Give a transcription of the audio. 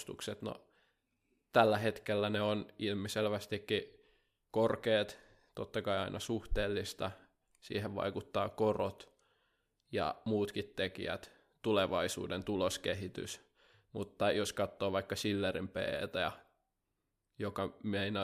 arvostukset. No, tällä hetkellä ne on ilmiselvästikin korkeat, totta kai aina suhteellista. Siihen vaikuttaa korot – ja muutkin tekijät, tulevaisuuden tuloskehitys. Mutta jos katsoo vaikka Schillerin PEtä, ja, joka meinaa